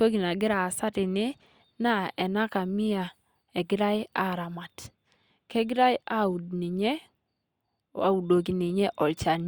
ntokii nagira aasa tenee naa ana kaamia egirai aramaat. Kegirai auud ninyee audoki ninyee olchaani